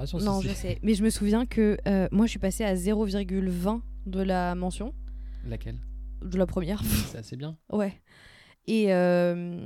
Non, je sais. Mais je me souviens que euh, moi, je suis passé à 0,20 de la mention. Laquelle De la première. C'est assez bien. Ouais. Et, euh,